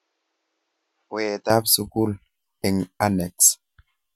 Weet ab sukul eng annex.